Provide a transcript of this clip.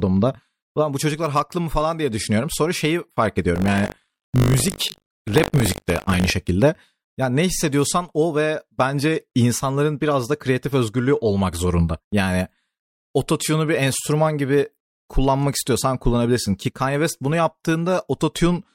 olduğumda. Ulan bu çocuklar haklı mı falan diye düşünüyorum. Sonra şeyi fark ediyorum yani müzik rap müzik de aynı şekilde. Yani ne hissediyorsan o ve bence insanların biraz da kreatif özgürlüğü olmak zorunda. Yani ototune'u bir enstrüman gibi kullanmak istiyorsan kullanabilirsin. Ki Kanye West bunu yaptığında ototune